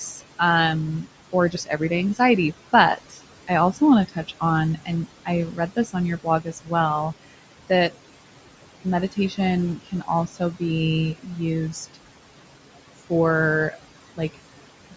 um or just everyday anxiety but i also want to touch on and i read this on your blog as well that meditation can also be used for like